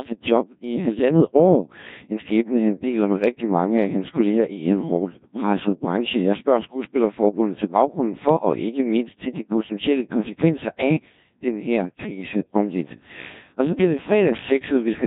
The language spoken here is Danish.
et job i halvandet år. En skæbne, han deler med rigtig mange af hans kolleger i en hårdt presset branche. Jeg spørger Skuespillerforbundet til baggrunden for, og ikke mindst til de potentielle konsekvenser af den her krise om lidt. Og så bliver det fredagssekset, vi skal